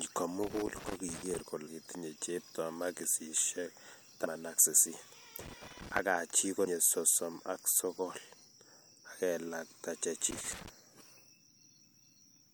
komukul ko kiger kole kitinye chepto makishe taman aki sisit ak Haji kotinye sosom aki sokol ak kelakta chechik